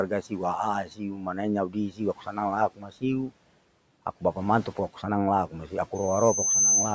siu siwa ai siu mananyaudi aku sanang lalu ma siu, aku bapa mantu pun aku sanang laku masiu laku roa roa pokok aku sanang